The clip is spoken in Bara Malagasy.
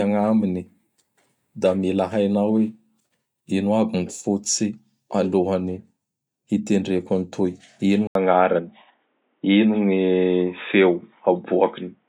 agnaminy, da mila hainao hoe: ''ino aby gny fototsy alohan'gny itendreko an'itoy? Ino gn' agnarany, ino gny feo aboakiny? "